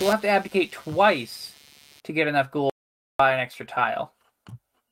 we'll have to abdicate twice to get enough gold buy an extra tile.